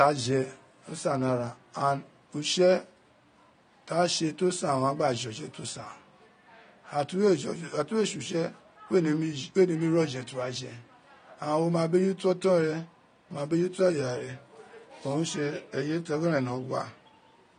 ta je, o san ni ara and utse ta tse to san a gbai je ote to san ira ti we fo fi ira ti we tse utse we remi ri oje ti wo wa fe and wo ma befuto oton re, wo ma bejute aya re owun re tse eye to no ren ni ogun,